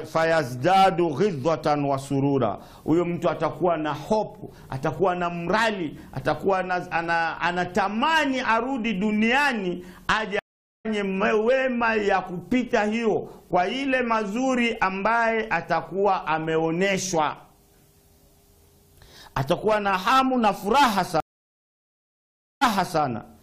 fayazdadu ghidhatan wa surura, huyo mtu atakuwa na hope, atakuwa na mrali, atakuwa na, ana, anatamani arudi duniani aje afanye wema ya kupita hiyo kwa ile mazuri ambaye atakuwa ameoneshwa, atakuwa na hamu na furaha sana.